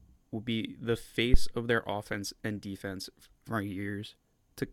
will be the face of their offense and defense for years to